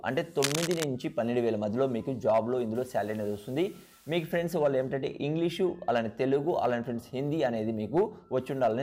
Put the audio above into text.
అంటే తొమ్మిది నుంచి పన్నెండు వేల మధ్యలో మీకు జాబ్లో ఇందులో శాలరీ అనేది వస్తుంది మీకు ఫ్రెండ్స్ వాళ్ళు ఏమిటంటే ఇంగ్లీషు అలానే తెలుగు అలానే ఫ్రెండ్స్ హిందీ అనేది మీకు వచ్చి ఉండాలని